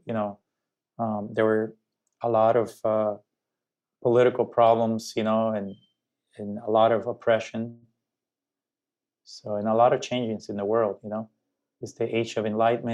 you know um, there were a lot of uh, political problems, you know, and and a lot of oppression. So, and a lot of changes in the world, you know, it's the age of enlightenment,